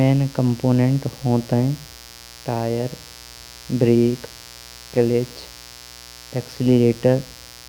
main component होतायें tyre, brake, clutch, accelerator,